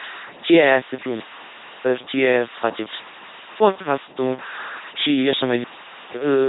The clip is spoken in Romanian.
ce e aia să ce e aia să faci podcastul, și așa mai Uh,